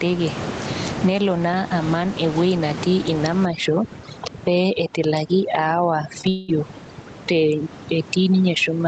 enteke, nelo naa aman ewueji natii Ina masho pee etilaki aawa vidio te etii ninye shumata